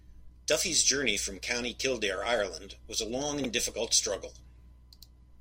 Duffy's journey from County Kildare, Ireland was a long and difficult struggle.